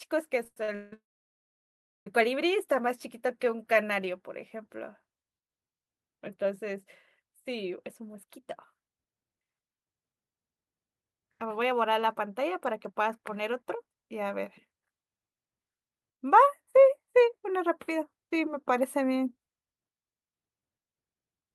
chicos que eso. El colibrí está más chiquito que un canario, por ejemplo. Entonces, sí, es un mosquito. Ah, voy a borrar la pantalla para que puedas poner otro y a ver. Va, sí, sí, uno rápido. Sí, me parece bien.